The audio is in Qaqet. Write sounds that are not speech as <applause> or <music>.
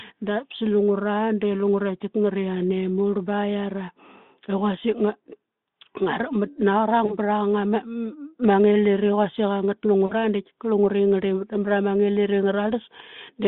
dap slungra de lungre qaitkika yane murl ba yara. I quasik ngarakmat naqarang praqang <hesitation> ama ngilit i quasik a ngat lungra da qaitkika lungre ngarli ivat ngana ma ngilit i ngaralas de